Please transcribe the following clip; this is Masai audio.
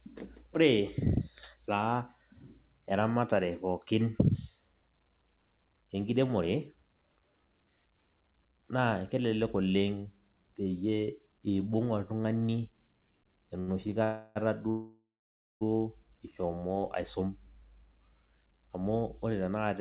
Ore taa eramatare pookin enkiremore, naa kelelek oleng' peyie ibung' oltung'ani enoshi kata duo ishomo aisum. Amu ore tanakata